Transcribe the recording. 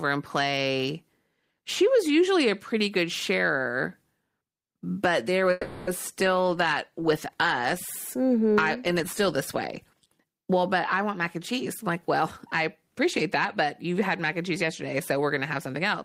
and play. She was usually a pretty good sharer, but there was still that with us. Mm-hmm. I, and it's still this way. Well, but I want mac and cheese. I'm like, well, I appreciate that, but you had mac and cheese yesterday, so we're going to have something else